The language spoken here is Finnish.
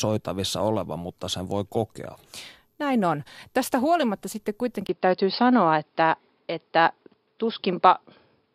verbalisoitavissa oleva, mutta sen voi kokea näin on. Tästä huolimatta sitten kuitenkin täytyy sanoa, että, että tuskinpa